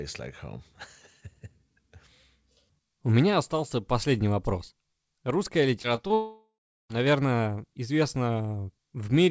place like home. У меня остался последний вопрос. Русская литература, наверное, известна в